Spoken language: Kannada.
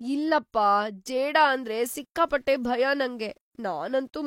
ಇಲ್ಲಪ್ಪಾ! ಜೇಡ ಅಂದ್ರೆ ಸಿಕ್ಕಾಪಟ್ಟೆ ಭಯ ನಂಗೆ. ನಾನಂತೂ